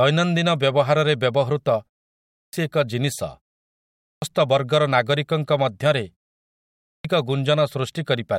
ଦୈନନ୍ଦିନ ବ୍ୟବହାରରେ ବ୍ୟବହୃତ ଏକ ଜିନିଷ, ସମସ୍ତ ବର୍ଗର ନାଗରିକଙ୍କ ମଧ୍ୟରେ ଅଧିକ ଗୁଂଜନ ସୃଷ୍ଟିକରିପାରେ